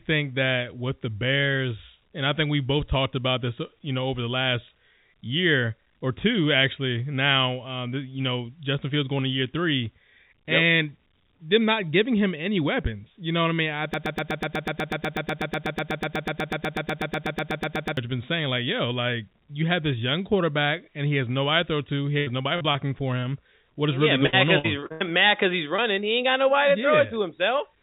think that with the Bears, and I think we both talked about this, you know, over the last year, or two actually now. Um, the, you know, Justin Fields going to year three, yep. and them not giving him any weapons. You know what I mean? I think much been saying, like, yo, like you have this young quarterback and he has nobody to throw to, he has nobody blocking for him. What is really yeah, going mad on? He's mad because he's running. He ain't got nobody to yeah. throw it to himself.